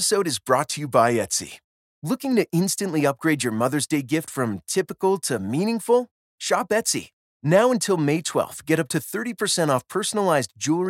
episode is brought to you by Etsy. Looking to instantly upgrade your Mother's Day gift from typical to meaningful? Shop Etsy. Now until May 12th, get up to 30% off personalized jewelry,